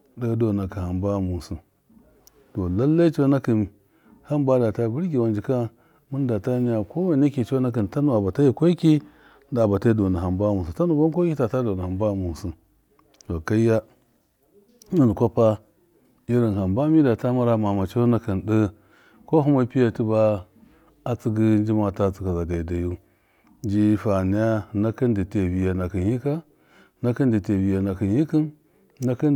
de dɔnakṫ hamba ghama, sɨ tɔ lallai cɔnakṫ, hamba da ta birgewan jika mɨnda nay kɔweneki cɔnakɨn tanu a bafa yikski, nda a bata dɔna hamba ghamusɨ, tanu wankaki tata dɔns hamba ghamusɨ, tɔ kayya su- ndṫ kwapa irin hamba midata marau ghama ma cɔnakɨn, ɗe kɔ hɨma piyatɨ ba a tsɨgɨndimata tstgaza daidayu, ji fa naya nakɨn dɨ tiya ⱱiyya nakɨn yika, nakɨn dɨ tiya ⱱiyya nakɨn yikɨn,